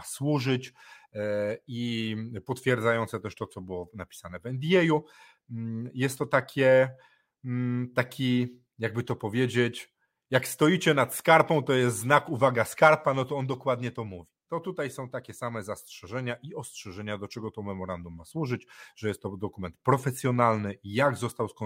służyć e, i potwierdzające też to, co było napisane w NDA-u. Mm, jest to takie, mm, taki, jakby to powiedzieć, jak stoicie nad skarpą, to jest znak uwaga skarpa, no to on dokładnie to mówi to tutaj są takie same zastrzeżenia i ostrzeżenia, do czego to memorandum ma służyć, że jest to dokument profesjonalny, jak został